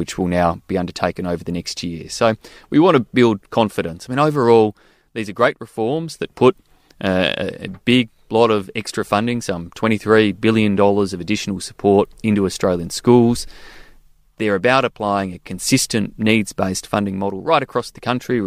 which will now be undertaken over the next year. So we want to build confidence. I mean, overall, these are great reforms that put uh, a big lot of extra funding, some $23 billion of additional support into Australian schools. They're about applying a consistent needs based funding model right across the country,